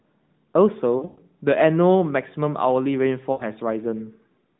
also the maximum hourly rainfall has risen